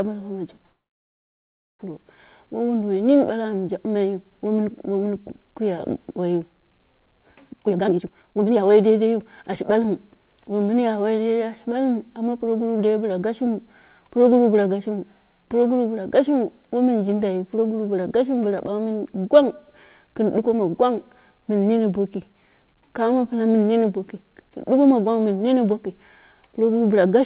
pro woi wunduwai ni mu bala am jabmai womiu, womiu kara waiwu kula gaunjiu, wan ninya wai daidai wu ashi balmu, wom mun ya wai daidai wu ashi balmu. Amma proguru dai bila gashimu, proguru bila gashimu, pro guru bila gashimu, wai min jindai wu proguru bila gashimu, wai min jindai wu proguru bila gashimu bila baghmeni gwang gin duko mu gwang mun nini boki, ko kami pila mun nene boki proguru bila gashimu